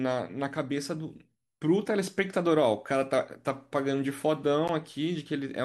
na, na cabeça do pro telespectador, ó, o cara tá, tá pagando de fodão aqui, de que ele é